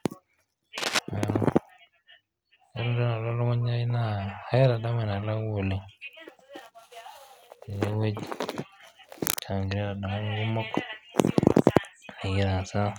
Neeku, ore entoki nalotu elukunya ai naa kaitadamu enelakwa oleng enewueji. Kagira aitadamu ntokiting kumok, nikitaasa